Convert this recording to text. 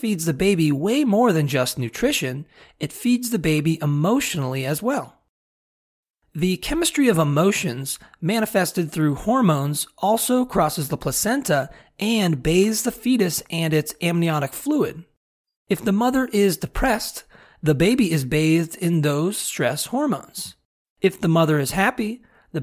feeds the baby way more than just nutrition, it feeds the baby emotionally as well. The chemistry of emotions, manifested through hormones, also crosses the placenta and bathes the fetus and its amniotic fluid. If the mother is depressed, the baby is bathed in those stress hormones. If the mother is happy, the